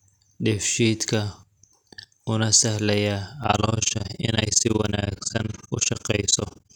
Khudaar kala